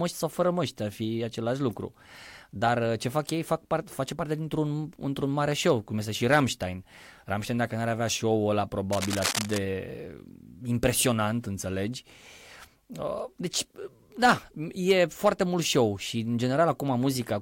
măști sau fără măști, ar fi același lucru. Dar uh, ce fac ei fac part, face parte dintr-un într-un mare show, cum este și Rammstein. Rammstein dacă n-ar avea show-ul ăla probabil atât de impresionant, înțelegi, uh, deci da, e foarte mult show și în general acum muzica,